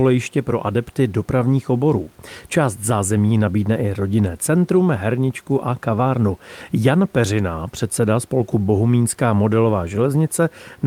kolejiště pro adepty dopravních oborů. Část zázemí nabídne i rodinné centrum, herničku a kavárnu. Jan Peřina, předseda spolku Bohumínská modelová železnice,